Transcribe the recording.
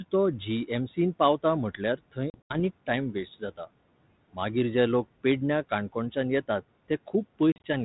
तो G M C न पावता म्हणल्यार थंय आनीक टायम वेस्ट जाता. मागीर जे लोक पेडण्यां काणकोणच्यान येतात ते खूब पयसच्यान